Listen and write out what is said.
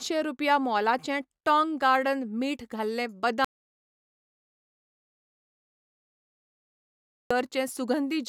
रुपया मोलाचें Tang garden मीठ घाल्ले बदाम क्लिअरचे सुगंधी